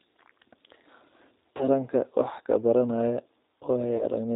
Taranka wax ka baranaya waaya